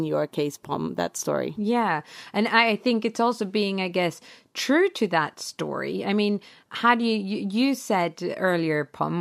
your case, Pom, that story. Yeah. And I think it's also being, I guess, true to that story. I mean, how do you, you, said earlier, Pom,